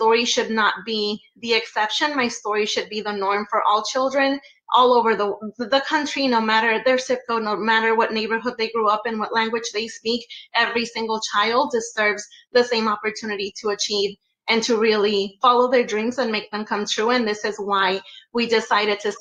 story should not be the exception. My story should be the norm for all children all over the, the country, no matter their zip code, no matter what neighborhood they grew up in, what language they speak, every single child deserves the same opportunity to achieve and to really follow their dreams and make them come true. And this is why we decided to